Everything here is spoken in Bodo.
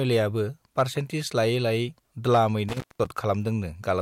एल ए आबो पारसेन्टिस लायै लायै द्लामैनो मदद खालामदोंनो